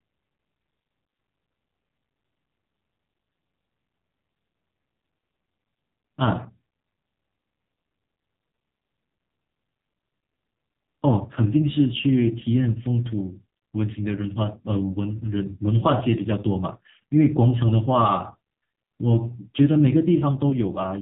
啊？哦，肯定是去体验风土文情的文化，呃，文人文化街比较多嘛。因为广场的话，我觉得每个地方都有吧，